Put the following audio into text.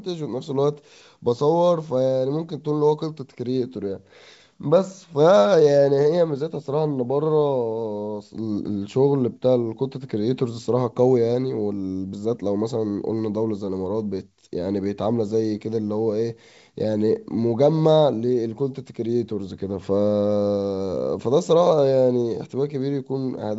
وفي نفس الوقت بصور فيعني ممكن تقول اللي هو كونتنت كريتور يعني بس فا يعني هي ميزتها صراحة ان بره ال- الشغل بتاع الكونتنت كريتورز صراحة قوي يعني وبالذات لو مثلا قلنا دولة زي الامارات بت يعني بيتعاملة زي كده اللي هو ايه يعني مجمع للكونتنت كريتورز كده ف فده صراحة يعني احتمال كبير يكون